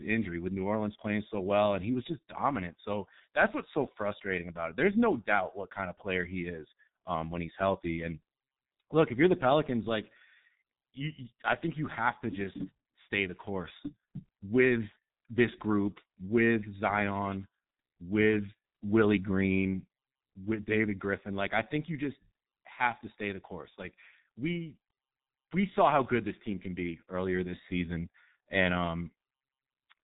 injury with New Orleans playing so well and he was just dominant. So that's what's so frustrating about it. There's no doubt what kind of player he is um, when he's healthy. And look, if you're the Pelicans, like you, you, I think you have to just stay the course with this group, with Zion, with Willie Green, with David Griffin. Like I think you just have to stay the course. Like we we saw how good this team can be earlier this season and um